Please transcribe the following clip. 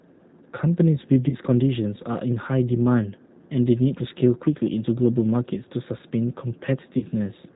companies with these conditions are in high demand and they need to scale quickly into global markets to sustain competitiveness